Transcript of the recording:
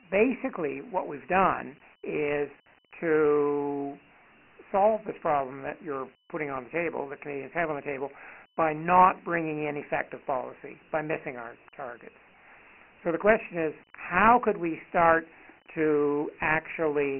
Basically, what we've done is to solve this problem that you're putting on the table, that Canadians have on the table, by not bringing in effective policy, by missing our targets. So the question is how could we start to actually